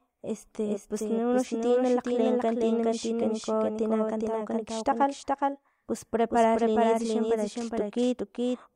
este pus unoxa ti nalakglenkan ti na mixkikan kawau tina ankan tawakan xtakgal pus prepararlinits para lhtukit